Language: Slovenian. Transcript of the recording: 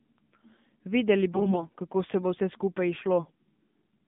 Videli bomo, kako se bo vse skupaj izšlo.